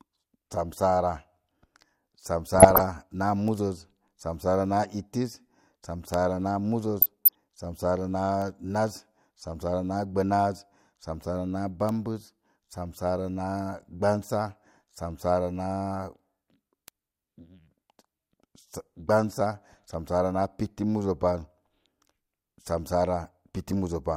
samsara, samsara naa muzo samsara na ittizə samsara na muzo, samsara, naa naz samsara na gbenaz, samsara na bambuz, samsara naa gbansa, samsara naa gbansa, samsara naa pitimuzo pa,